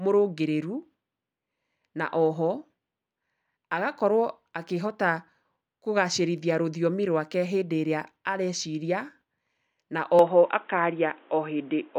mũrũngĩrĩru. Na oho, agakorwo akĩhota kũgacĩrithia rũthiomi rwake hĩndĩ ĩrĩa areciria, na oho akaaria o hĩndĩ